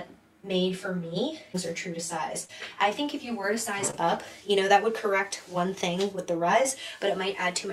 made for me. Things are true to size. I think if you were to size up, you know, that would correct one thing with the rise, but it might add too